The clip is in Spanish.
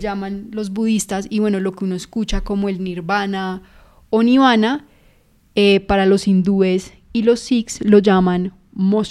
llaman los budistas y bueno, lo que uno escucha como el nirvana o nirvana, eh, para los hindúes y los sikhs lo llaman moshka.